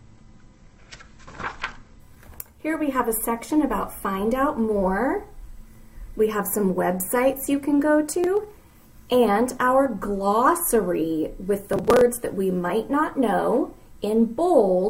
Here we have a section about find out more. We have some websites you can go to and our glossary with the words that we might not know in bold